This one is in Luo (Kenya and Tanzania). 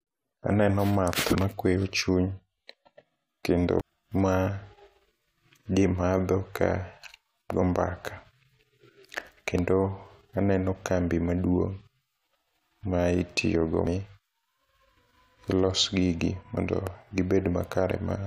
Aneno math makweyo chuny , kendo ma jii madho ka go mbaka kendo aneno kambi maduong' ma itiyo go mi los gigi mondo gibed makare ma